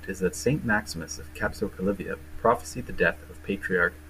is that Saint Maximus of Kapsokalyvia prophesied the death of Patriarch